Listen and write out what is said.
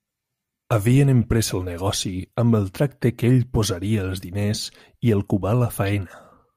Havien emprès el negoci amb el tracte que ell posaria els diners i el Cubà la faena.